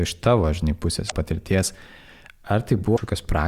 iš tavo, žinai, pusės, patirties, ar tai buvo kažkokios